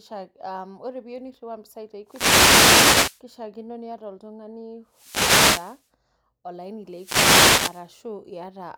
eyieu niriwa mpisai tee equitel kishakini niata oltung'ani kwanza olaini lee equitel ashu eyata